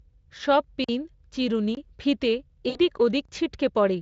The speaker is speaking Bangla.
সব পিন, চিরুণি, ফিতে এদিক ওদিক ছিটকে পড়ে।